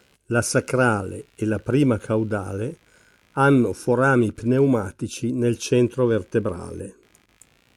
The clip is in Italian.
La sacrale e la prima caudale hanno forami pneumatici nel centro vertebrale.